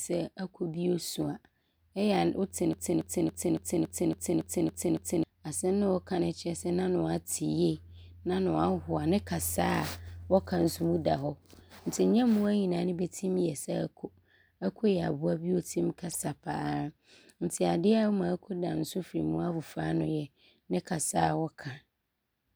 sɛ ako bi ɔɔsu a, ɔyɛ a wote no asɛm no a ɔɔka no kyerɛ sɛ n’ano ate yie. N’ano aho a ne kasa a ɔka so mu da hɔ nti nyɛ mmoa nyinaa ne bɛtim yɛ sɛ ako. Ako yɛ aboa bi a asɛm na ɔtim kasa pa ara nti adeɛ a ɔma ako da ho ne yɛ ne kasa a ɔka.